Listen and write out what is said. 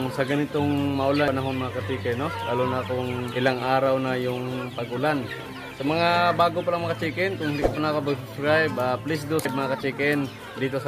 sa ganitong maulan panahon mga katike, no? Lalo na kung ilang araw na yung pagulan. Sa mga bago pa lang mga chicken, kung hindi ka pa nakapag-subscribe, uh, please do mga chicken dito sa